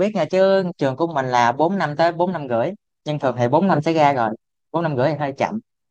biết nha chứ trường của mình là 4 năm tới bốn năm rưỡi nhưng thường thì 4 năm sẽ ra rồi 4 năm rưỡi thì hơi chậm